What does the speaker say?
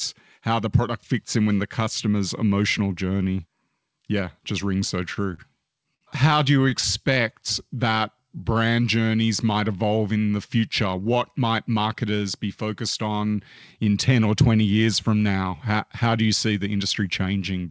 how the product fits in with the customer's emotional journey yeah just rings so true how do you expect that brand journeys might evolve in the future? What might marketers be focused on in 10 or 20 years from now? How, how do you see the industry changing